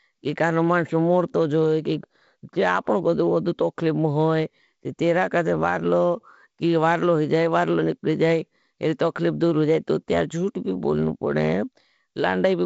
कि काई मानश्यों मुरतो जोए, जो आपने के लिए तोखलिप होते हैं, तो तेरा कासे वारलो। कि वारलो हो जाए, वारलो निकल जाए, तो तोखलिप दूर हो जाए, तो तया जूत भी बोलने पड़े, लांडाई भी